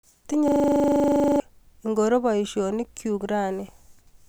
Tinye ingoro baishonikchu rani?